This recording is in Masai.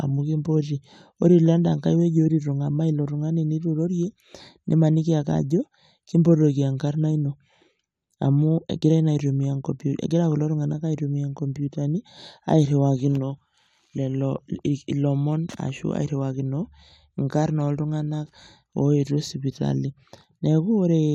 amu ekimboti. Wore pee ilo endenkae wueji wore itu ingamaa, ilo tungani nitu irorie, nimaniki ake ajo kimbotoki enkarna ino. Amu ekirae naa aitumia ekira kulo tunganak aitumia inkomputani, airiwakino lelo ilomon arashu airriwakino inkarn ooltunganak ooyetuo sipitali. Neeku